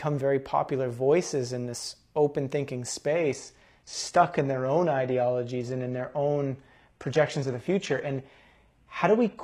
become very popular voices in this open thinking space stuck in their own ideologies and in their own projections of the future? And how do we